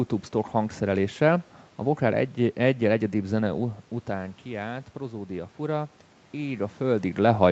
YouTube stock hangszereléssel, a vokál egy, egyel egyedibb zene után kiállt, prozódia fura, így a földig lehajol,